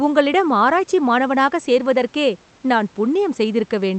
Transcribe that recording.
உங்களிடம் ஆராய்ச்சி மாணவனாக சேர்வதற்கே நான் புண்ணியம் செய்திருக்கவேண்டும்